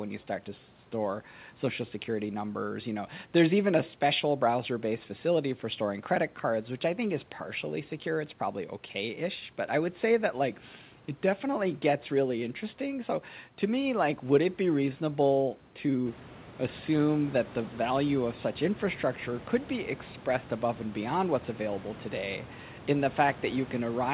when you start to store social security numbers. You know, there's even a special browser based facility for storing credit cards, which I think is partially secure. It's probably okay ish, but I would say that like, it definitely gets really interesting. So to me, like, would it be reasonable to assume that the value of such infrastructure could be expressed above and beyond what's available today in the fact that you can arrive